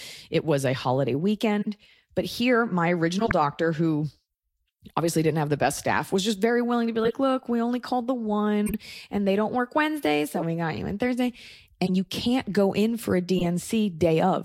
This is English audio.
It was a holiday weekend. But here, my original doctor, who obviously didn't have the best staff, was just very willing to be like, look, we only called the one and they don't work Wednesday. So we got you in Thursday. And you can't go in for a D&C day of.